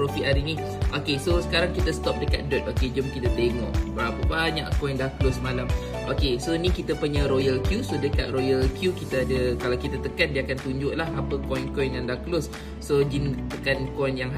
profit hari ni ok so sekarang kita stop dekat DOT ok jom kita tengok berapa banyak coin dah close malam ok so ni kita punya Royal Q so dekat Royal Q kita ada kalau kita tekan dia akan tunjuk lah apa coin-coin yang dah close so Jin tekan coin yang